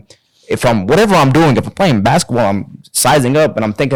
if I'm whatever I'm doing, if I'm playing basketball, I'm sizing up and I'm thinking